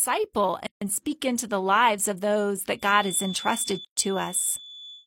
disciple and speak into the lives of those that God has entrusted to us?